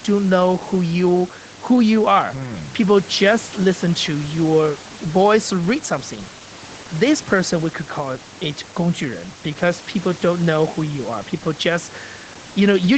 don't know who you who you are. Hmm. People just listen to your voice, read something. This person we could call it gongjuren because people don't know who you are. People just, you know, you